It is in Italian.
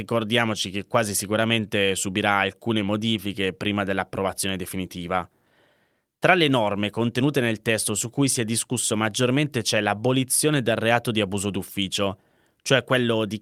ricordiamoci che quasi sicuramente subirà alcune modifiche prima dell'approvazione definitiva. Tra le norme contenute nel testo su cui si è discusso maggiormente c'è l'abolizione del reato di abuso d'ufficio, cioè quello di